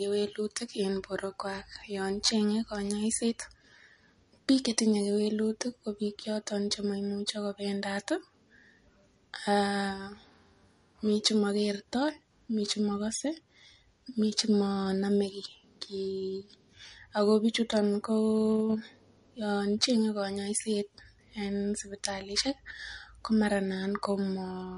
kewelutik en boruekwak yon cheng'e konyoiset, Biik chetinye kewelutik ko biik choton chemoimuche kobendat aah, mi chemokerto, mi chemokose, mi chemonome kii ako bichuton yo cheng'e konyoiset en sipitalisiek komara nanan